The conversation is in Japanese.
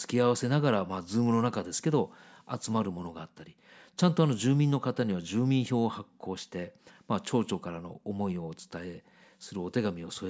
き合わせながらまあズームの中ですけど集まるものがあったりちゃんとあの住民の方には住民票を発行して、まあ、町長からの思いを伝えするお手紙を添